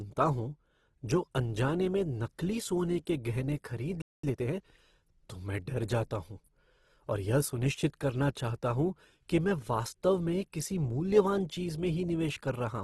सुनता हूँ जो अनजाने में नकली सोने के गहने खरीद लेते हैं तो मैं डर जाता हूँ और यह सुनिश्चित करना चाहता हूँ कि मैं वास्तव में किसी मूल्यवान चीज़ में ही निवेश कर रहा